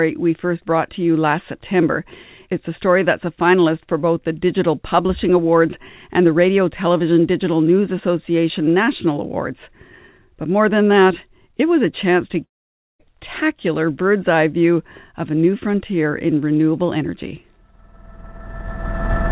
we first brought to you last September. It's a story that's a finalist for both the Digital Publishing Awards and the Radio Television Digital News Association National Awards. But more than that, it was a chance to spectacular bird's eye view of a new frontier in renewable energy.